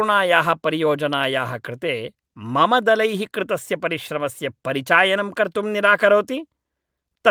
परियोजनायाः कृते मम दलैः कृतस्य परिश्रमस्य परिचायनं कर्तुं निराकरोति,